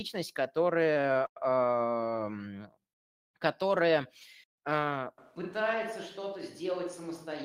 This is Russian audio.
личность, которая, э, которая э, пытается что-то сделать самостоятельно,